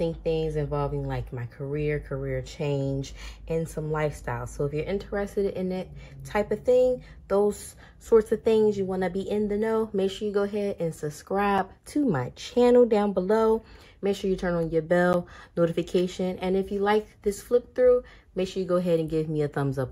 things involving like my career, career change, and some lifestyle. So if you're interested in that type of thing, those sorts of things you want to be in the know, make sure you go ahead and subscribe to my channel down below. Make sure you turn on your bell notification. And if you like this flip through, make sure you go ahead and give me a thumbs up